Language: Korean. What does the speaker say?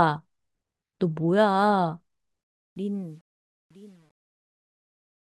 야, 너 뭐야? 린, 린, 린,